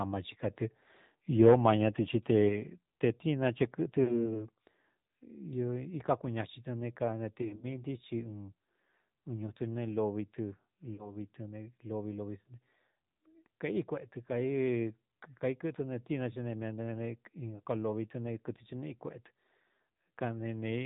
kama chi kātɨ ió ma ñá dɨ í te te tína che kɨtɨ iká ku ñaxin tɨ ne kane tɨ mí ntí xsi n n ñutu né lovi tɨ lovi tɨne lovi lovi ane kaíi kueetɨ kai kɨtɨ ne tína che ne mentaia kalovi tɨ ne kɨtɨ hé neꞌí kuéꞌetɨ kane neene